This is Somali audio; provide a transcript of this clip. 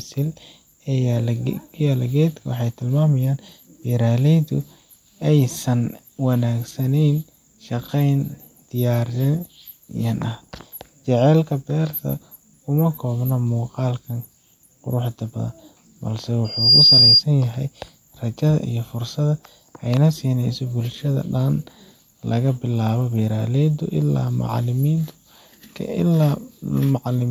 bisil ee yaalla geedka waxay tilmaamayaan in beeraleydu aysan wanaagsanen u shaqeeyeen, una diyaarsan. Jacaylka beertan kuma koobna muuqaalkeeda quruxda badan, balse wuxuu ku saleysan yahay rajada iyo fursadda ay siineyso bulshada oo dhan laga bilaabo beeraleyda ilaa